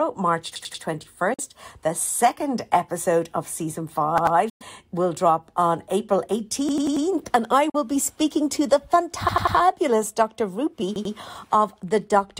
March 21st. The second episode of season five will drop on April 18th, and I will be speaking to the fantabulous Dr. Rupy of the Doctor's